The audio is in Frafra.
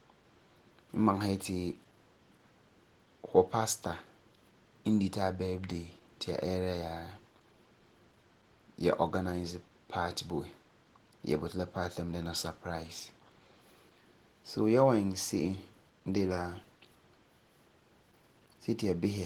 N masgesɛ yeti fu pastor n diti a birthday ti ya ɛɛra ya organize party bo e. Ya boti la party la mi dɛna surprise. So, ya wan iŋɛ se'em dela see ti ya bisɛ